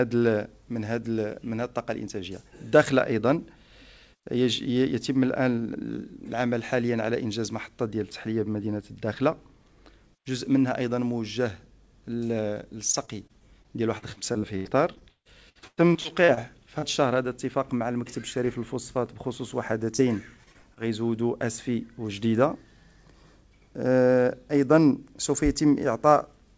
هذا من هذا من هذه الطاقة الإنتاجية داخل أيضا يتم الآن العمل حاليا على إنجاز محطة ديال التحلية بمدينة الداخلة جزء منها ايضا موجه للسقي ديال واحد 5000 هكتار تم توقيع في هذا الشهر هذا اتفاق مع المكتب الشريف للفوسفات بخصوص وحدتين غيزودوا اسفي وجديده آه، ايضا سوف يتم اعطاء